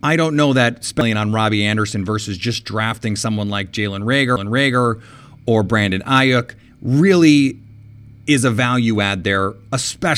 I don't know that spending million on Robby Anderson versus just drafting someone like Jalen Reagor or Brandon Aiyuk really is a value add there, especially